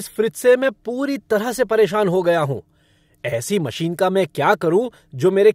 इस फ़्रिज से मैं पूरी तरह से परेशान हो गया हूँ। ऐसी मशीन का मैं क्या करूँ जो मेरे